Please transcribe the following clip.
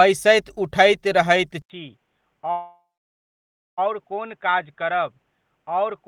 बैसैत उठैत रहैत छी, आओर कोन काज करब। आओर कोनो काज नहि रहैत